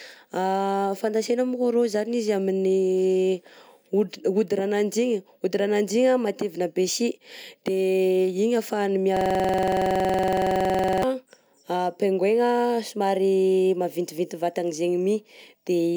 fantantsena moko arao zany izy amin'ny hoditr- hodirananjy igny, hodirananjy igny matevina by sy de igny afahanany miaro pingouin somary mavintivinty vatagna zegny mi de